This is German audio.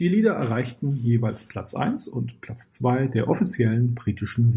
Die Lieder erreichten jeweils Platz eins und Platz zwei der offiziellen britischen